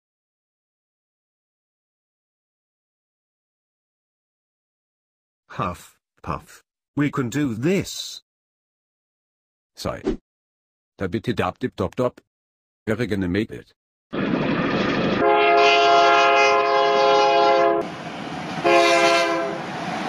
Huff, puff. We can do this. Sei. Da bitte dab dip dop dop. Alright,